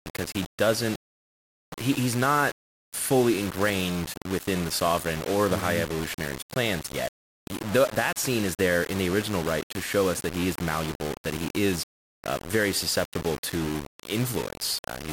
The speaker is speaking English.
because he doesn't he, he's not fully ingrained within the sovereign or the mm-hmm. high evolutionaries plans yet he, th- that scene is there in the original right to show us that he is malleable that he is uh, very susceptible to influence uh,